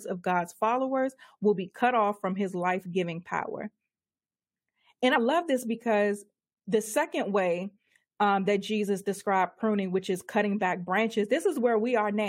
of God's followers will be cut off from his life giving power. And love this because the second way um, that Jesus described pruning, which is cutting back branches. This is where we are